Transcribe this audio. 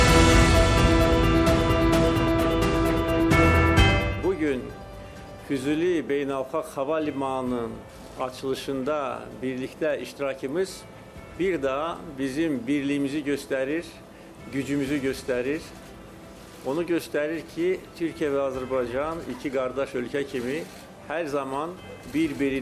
Beynəlxalq Hava Limanının açılışında birlikdə iştirakımız bir daha bizim birliyimizi göstərir, gücümüzü göstərir. Onu göstərir ki, Türkiyə və Azərbaycan iki qardaş ölkə kimi hər zaman bir-birinin